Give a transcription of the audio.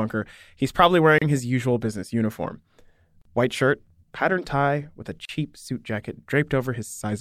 Bunker, he's probably wearing his usual business uniform white shirt, patterned tie, with a cheap suit jacket draped over his sizable